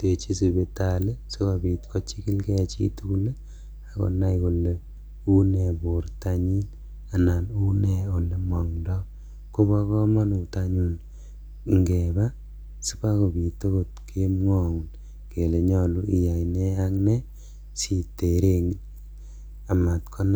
sipitali sikobit kochikilngee chitugul ii ak konai kole unee bortanyin anan unee elemengtoo kobokomonut anyun ingebaa sibakobit okot kemwoun kele nyolu iyai ne ak ne siteren amat